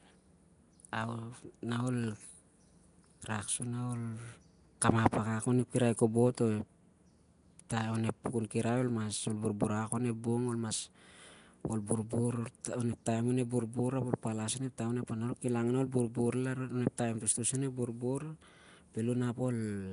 how nah urak ol kamap akak onep kirai kobot, ol mas borbor akak onep bong. Ol borbor onep rahrah sen sur ol